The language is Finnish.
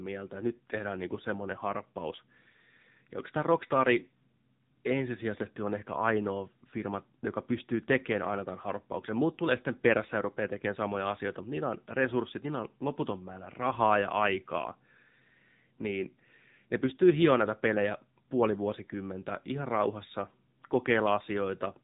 mieltä, että nyt tehdään niin kuin semmoinen harppaus. Ja oikeastaan Rockstari ensisijaisesti on ehkä ainoa firma, joka pystyy tekemään aina tämän harppauksen. Muut tulee sitten perässä ja rupeaa tekemään samoja asioita, mutta niillä on resurssit, niillä on loputon määrä rahaa ja aikaa. Niin ne pystyy hioa näitä pelejä puoli vuosikymmentä ihan rauhassa, kokeilla asioita,